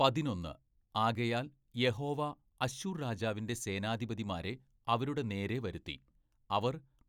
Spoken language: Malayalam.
പതിനൊന്ന്, ആകയാൽ യഹോവ അശ്ശൂർ രാജാവിന്റെ സേനാധിപതിമാരെ അവരുടെ നേരെ വരുത്തി അവർ